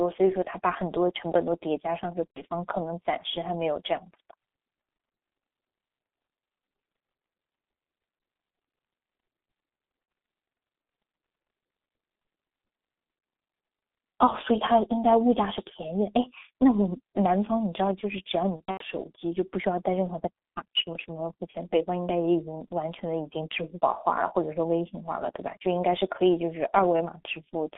多，所以说他把很多的成本都叠加上去。北方可能暂时还没有这样子。哦，所以它应该物价是便宜的。哎，那我们南方你知道，就是只要你带手机，就不需要带任何的卡什么什么付钱。北方应该也已经完全的已经支付宝化了，或者是微信化了，对吧？就应该是可以就是二维码支付走